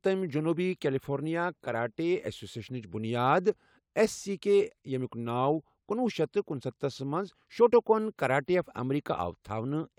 تٔمۍ جٔنوٗبی California karate ایسوسی ایشنٕچ بنیاد ایس سی کے اے یمیُک ناو کُنوُہ شیتھ تہٕ کنُستَتھس منٛز شوٹوکن کراٹے آف امریکا آو تھونہٕ